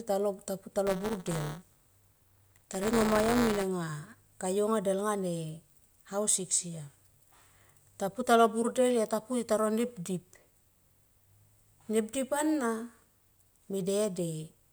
ta long ta pu talo bur del. Ta ringoma yomi anga ka yo nga del nga haus sik siam ta pu talo bundel ta pu taro neo dip. Nep dip, nep dip ana me dede